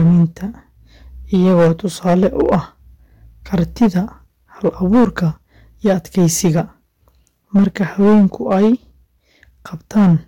hoggaaminta, iyagoo tusaale u ah kartida, hal-abuurka, iyo adkaysiga. Marka haweenku ay qabtaan